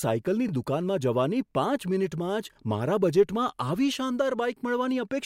સાઈકલની દુકાનમાં જવાની પાંચ મિનિટમાં જ મારા બજેટમાં આવી શાનદાર બાઈક મળવાની અપેક્ષા